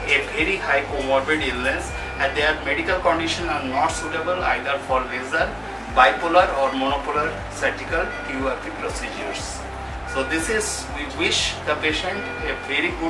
a very high comorbid illness and their medical condition are not suitable either for laser, bipolar or monopolar surgical QRP procedures. So this is, we wish the patient a very good